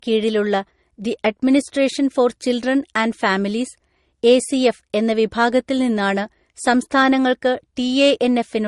കീഴിലുള്ള the administration for children and families (ACF) എന്ന വിഭാഗത്തിൽ നിന്നാണ് സംസ്ഥാനങ്ങൾക്ക് ടിഎഎൻഎഫിനുള്ള